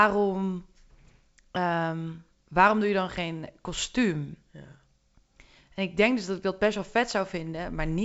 Waarom Ehm, waarom doe je dan geen kostuum? Ja. En ik denk dus dat ik dat best wel vet zou vinden, maar